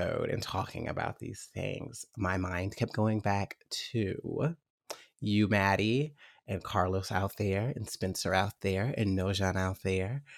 and talking about these things, my mind kept going back to you, Maddie, and Carlos out there, and Spencer out there, and Nojan out there.